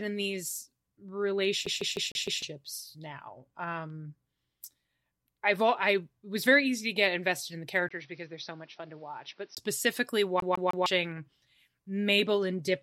in these relationships now um, I've all, I was very easy to get invested in the characters because they're so much fun to watch, but specifically watching Mabel and Dipper